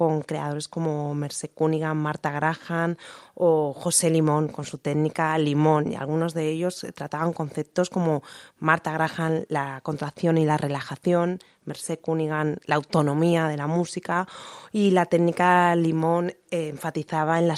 con creadores como Merce Cunningham, Marta Graham o José Limón con su técnica Limón. Y algunos de ellos eh, trataban conceptos como Marta Graham, la contracción y la relajación, Merce Cunningham, la autonomía de la música y la técnica Limón eh, enfatizaba en la